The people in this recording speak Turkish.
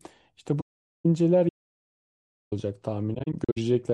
işte çekinceler olacak tahminen. Görecekler